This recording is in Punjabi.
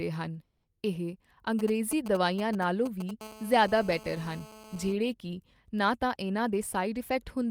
ਦਿੰਦੇਹਨ ਇਹ ਅੰਗਰੇਜ਼ੀ ਦਵਾਈਆਂ ਨਾਲੋਂ ਵੀ ਜ਼ਿਆਦਾ ਬੈਟਰ ਹਨ ਜਿਹੜੇ ਕੀ ਨਾ ਤਾਂ ਇਹਨਾਂ ਦੇ ਸਾਈਡ ਇਫੈਕਟ